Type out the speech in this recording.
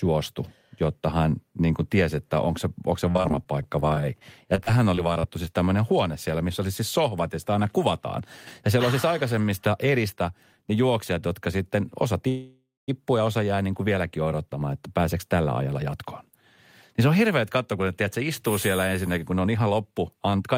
juostu jotta hän niin kuin tiesi, että onko se, onko se varma paikka vai ei. Ja tähän oli varattu siis tämmöinen huone siellä, missä oli siis sohvat ja sitä aina kuvataan. Ja siellä oli siis aikaisemmista eristä niin juoksijat, jotka sitten osa tippuu ja osa jää niin kuin vieläkin odottamaan, että pääseekö tällä ajalla jatkoon. Niin se on hirveät katto, kun tiedät, se istuu siellä ensinnäkin, kun ne on ihan loppu ant,